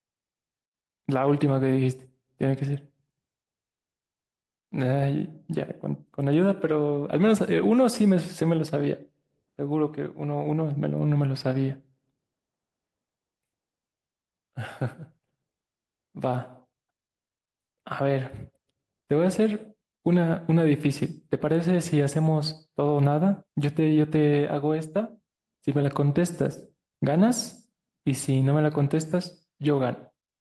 la última que dijiste, tiene que ser. Ay, ya, con, con ayuda, pero al menos eh, uno sí me, se me lo sabía. Seguro que uno, uno, me lo, uno me lo sabía. Va, a ver. Te voy a hacer una, una difícil. ¿Te parece si hacemos todo o nada? Yo te, yo te hago esta. Si me la contestas, ganas. Y si no me la contestas, yo gano.